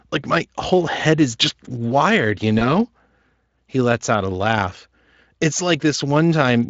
Like my whole head is just wired, you know? He lets out a laugh. It's like this one time